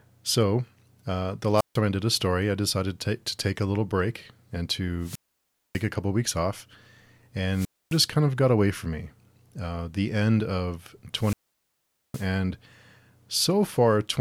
So, uh, the last time I did a story, I decided to, t- to take a little break and to, a couple weeks off. And kind of got away from me. Uh, the end of and so far